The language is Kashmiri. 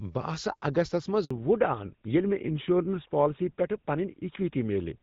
بہٕ آسہٕ اگستس منٛز وٕڑان ییٚلہ مےٚ انشورنس پالیسی پیٹھ پنٕنۍ اِکوِٹی میلہِ۔